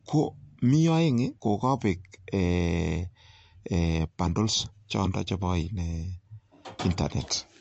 ko mi oeng kogabek bundles chondo chebo internet.